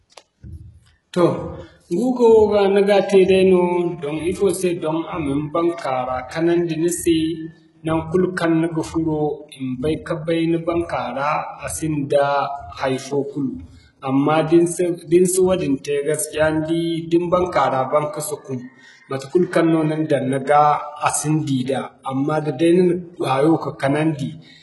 Toh guga woo ga ni ga te day no doŋ ifo se doŋ a ma ni baŋkaara kanandi naŋkul kaŋ ni ga furo, i ma bay ka bay ni baŋkaara, a sinda hay'fo kulu. Amma da ni si wadin te gaskiya ni baŋkaara ban ka sukum. Matekul kaŋ no ni daŋ ni ga a si ni di da. Amma da'day ni na hayo ka kanandi